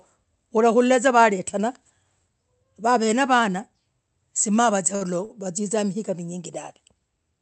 ulahuvuzaa vuzaa vaziii kuletanah nivikhoo wavenavana. sisoloo. wazizaa mwimizagaa minyingi dahvee.